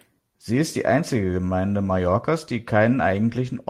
Sie ist die einzige Gemeinde Mallorcas, die keinen eigentlichen